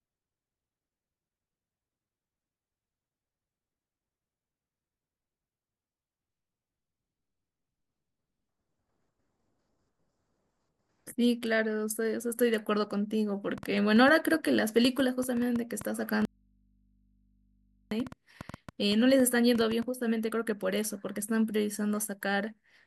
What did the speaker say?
Sí, claro, estoy, o sea, estoy de acuerdo contigo, porque bueno, ahora creo que las películas justamente que está sacando Disney, eh, no les están yendo bien justamente creo que por eso, porque están priorizando sacar,